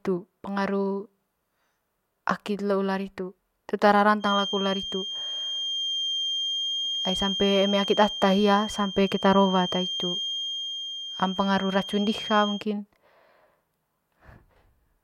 hitu pengaru akit le lar hitu hitu tara rantang laku ular hitu tara eme sama akit ata hia sampe keta rowa ata hitu am pengaru racun diha mungkin.